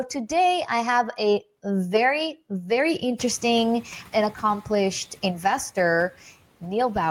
today I have a very, very interesting and accomplished investor, Neal